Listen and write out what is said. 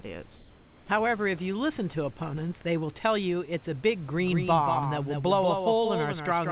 is. However, if you listen to opponents, they will tell you it's a big green bomb that will blow a hole in our strong